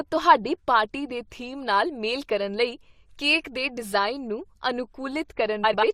ਤੁਹਾਡੀ ਪਾਰਟੀ ਦੇ ਥੀਮ ਨਾਲ ਮੇਲ ਕਰਨ ਲਈ ਕੇਕ ਦੇ ਡਿਜ਼ਾਈਨ ਨੂੰ ਅਨੁਕੂਲਿਤ ਕਰਨ ਬਾਰੇ